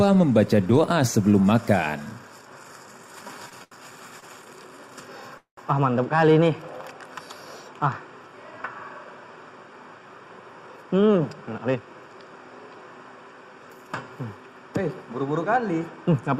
membaca doa sebelum makan. Ah mantap kali nih. Ah. Hmm, enak kali. Hmm. Eh, hey, buru-buru kali. Hmm, ngapain